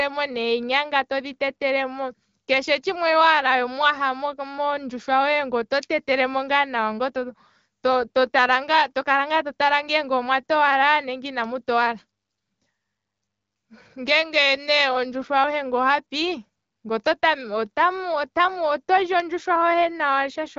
neenyanga to tetelemo, keshe tshimwe waala mwaha mondjushwa hohe ngweye oto tetelemo ngaa, to kala ngaa to tala ngele omwa towala nenge inamu towala, ngeenge ne ondjushwa hohe hapi, ngweye otamu otamu oto- oto li ondjushwa hohe nawa shaashi